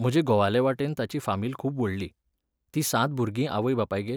म्हजे घोवाले वाटेन ताची फामील खूब व्हडली. तीं सात भुरगीं आवयबापायगेर